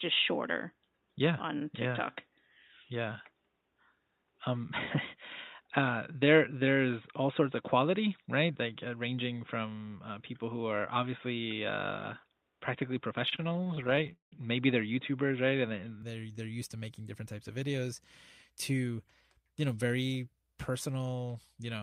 just shorter yeah on TikTok. Yeah. yeah. Um uh there there's all sorts of quality, right? Like uh, ranging from uh, people who are obviously uh practically professionals, right? Maybe they're YouTubers, right? And they're they're used to making different types of videos to you know, very personal, you know,